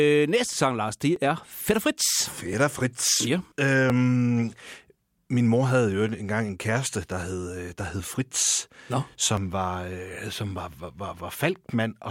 Øh, næste sang, Lars, det er Fætter Fritz. Fætter Fritz. Ja. Øhm, min mor havde jo engang en kæreste, der hed, øh, der hed Fritz, Nå. som var, øh, som var, var, var, var falkmand, og